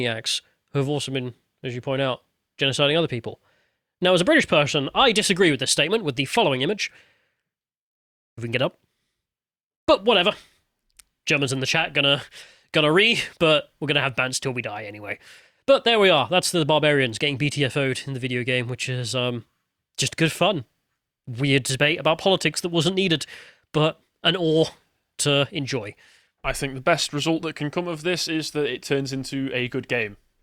maniacs who have also been, as you point out, genociding other people. Now, as a British person, I disagree with this statement with the following image. If we can get up. But whatever. Germans in the chat gonna gonna re, but we're gonna have bans till we die anyway. But there we are. That's the barbarians getting BTFO'd in the video game, which is um just good fun. Weird debate about politics that wasn't needed, but an awe to enjoy. I think the best result that can come of this is that it turns into a good game.